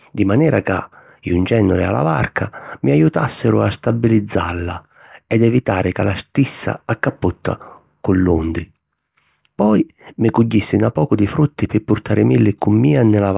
di manera ca, iuncènnuli a la varca, mi ajutàssiru a stabilizalla ed evitari ca la stissa accappotta cu l'undi. Poi mi cugghissi na pocu di frutti pi purtarimilli cu mia nni la